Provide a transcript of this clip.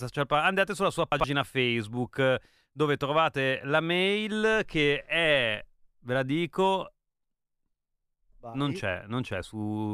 Sciarpa, andate sulla sua pagina Facebook dove trovate la mail che è, ve la dico, Vai. non c'è, non c'è su